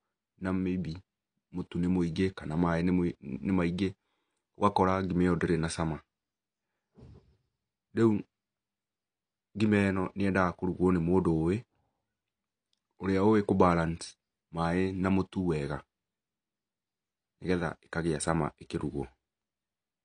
na maybe, mũtu nĩ mũingĩ kana maĩ nĩ maingĩ. Ũgakora ngima ĩyo ndĩrĩ na cama. Rĩu ngima ĩno niyendaga kũrugwo nĩ mũndũ ũrĩa ũĩ kũ balance maĩ na mũtu wega nĩgetha ĩkagĩa cama ikĩrugwo.